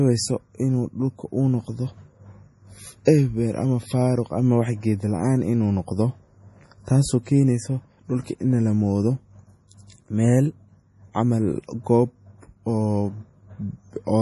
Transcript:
sababeso inu dhulka u noqdo eber ama faruq ama ged laan inu noqdo taso kenesa dhulka inu noqdo mel ama gob oo